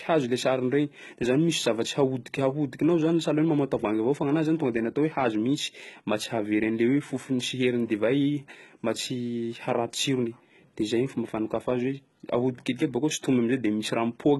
hazo le sarony regny, de zany misy zavatsy hahodikihahodikinao zany sahalan'ny hoe mamoha tavoahangy avao fa gny anazy zany tonga de natao hoe hazo mihitsy mba tsy hahavery an'ilay hoe fofony sy herin'ny divay mba tsy haharatsy tsirony de zay ny fomba fanokafa azy hoe: ahodiky kely bakeo sontomy am'zay de misy raha mipoaky